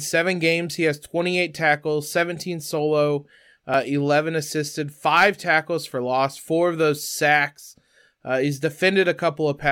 seven games, he has 28 tackles, 17 solo, uh, 11 assisted, five tackles for loss, four of those sacks. Uh, he's defended a couple of